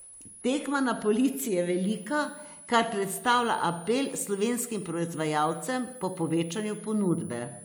Tekma na polici je velika, kar predstavlja apel slovenskim proizvajalcem po povečanju ponudbe.